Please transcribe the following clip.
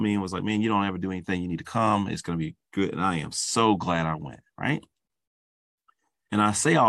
me and was like, man, you don't ever do anything. You need to come. It's going to be good. And I am so glad I went. Right. And I say all